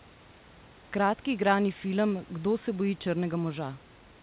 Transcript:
Kratki igrani film Kdo se boji črnega moža?